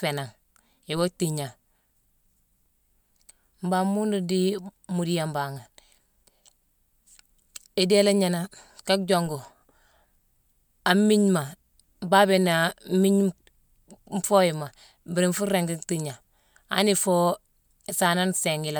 féé nangh. Iwaa tiigna. Mbangh muundu ndhii muudiyé mbanghane. Idéé ila gnééné ka jongu an mmiignema, baabiyone na mmiigne nfooyema. Mbiri nfuu ringi tiigna. Ani foo saanone nséégh, ila